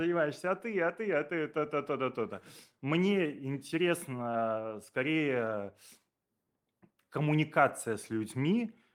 занимаешься? А ты, а ты, а ты, то-то, то-то, то-то. Мне интересно скорее коммуникация с людьми